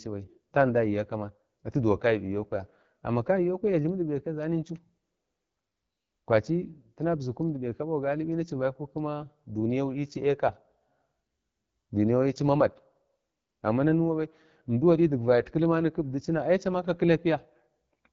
inchubai atan dagi aka man atitge kai bikwaya, kai yo kwaya ya jlimidu bai kazaniinchu, kwachi tina əmdi kabe a galibai achi vaiku kima duniyau atu achi aka, duniyau achi mamid amma nanuwa bai mdu gadi dik vayatkili ai acha maka kilapiya,